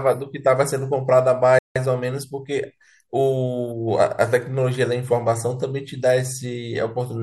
do que estava sendo comprado a mais ou menos, porque o, a, a tecnologia da informação também te dá esse, a oportunidade